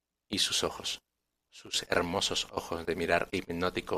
y sus ojos, sus hermosos ojos de mirar hipnótico